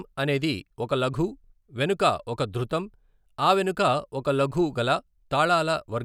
అనేది ఒక లఘు, వెనుక ఒక ధృతం, ఆవెనుక ఒక లఘు గల తాళాల